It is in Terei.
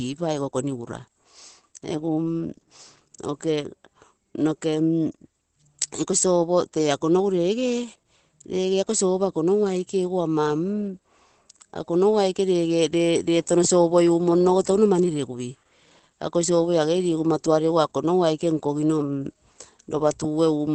upai ikoo kongara egu nokee soap tee akoi akoi nogu relege akoo soap akonogu tege taosoap ee umonoi ogo tono mani regui. Ako soap ikonnogu ligema gere life ikonogu soap umong upa pioo